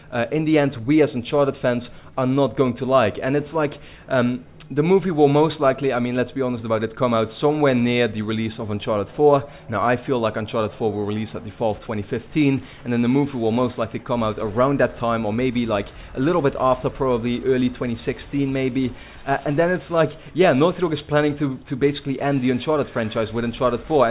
uh, in the end, we as Uncharted fans are not going to like. And it's like, um, the movie will most likely, I mean, let's be honest about it, come out somewhere near the release of Uncharted 4. Now, I feel like Uncharted 4 will release at the fall of 2015, and then the movie will most likely come out around that time, or maybe like a little bit after, probably early 2016, maybe. Uh, and then it's like, yeah, Naughty Dog is planning to, to basically end the Uncharted franchise with Uncharted 4,